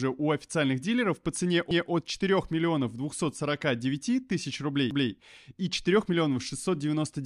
у официальных дилеров по цене от 4 миллионов 249 тысяч рублей и 4 миллионов 699